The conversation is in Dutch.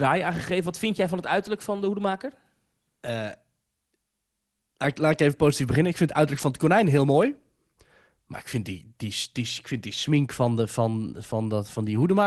draai aangegeven. Wat vind jij van het uiterlijk van de hoedemaker? Eh, laat, ik even positief beginnen. Ik vind het uiterlijk van het konijn heel mooi. Maar ik vind die, die, ik vind die smink van, de, van, van, dat, van die hoedemaker